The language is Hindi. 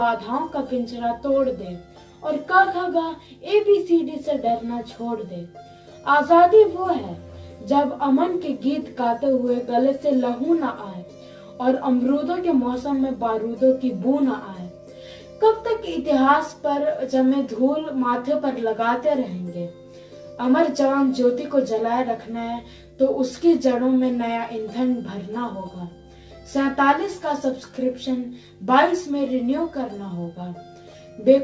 बाधाओं का पिंजरा तोड़ दे और क खगा ए बी सी डी से डरना छोड़ दे आजादी वो है जब अमन के गीत गाते हुए गले से लहू न आए और अमरूदों के मौसम में बारूदों की बू न आए कब तक इतिहास पर जमे धूल माथे पर लगाते रहेंगे अमर जवान ज्योति को जलाए रखना है तो उसकी जड़ों में नया ईंधन भरना होगा सैतालीस का सब्सक्रिप्शन 22 में रिन्यू करना होगा